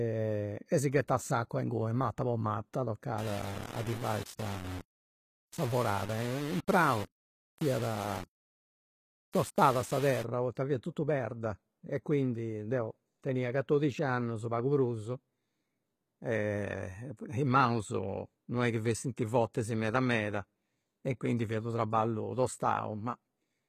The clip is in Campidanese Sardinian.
e si ghetat s'acua inguni mata po mata toccat a ddi fai sa sa forada e in pranu fiat tostada sa terra poita fiat totu perda e quindi deu tenia catodixi annus pagu prus, e i' manus non est chi fessint fortis meda meda e quindi fiat u' traballu tostau ma